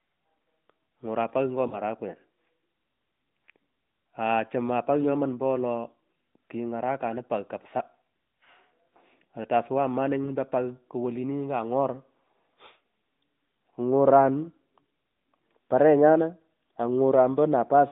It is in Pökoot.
ngututa ngilan nyoran pang ngo marakwen ioa thoman pang ngoman ompowolo kingarakanu pang kapsa, atoasuwqn mane nyini po pang nyini kangor, ngoran parenyanu anyoran ompo napas